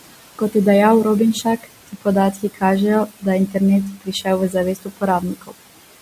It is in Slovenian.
Kot je dejal Robinšak, ti podatki kažejo, da je internet prišel v zavest uporabnikov.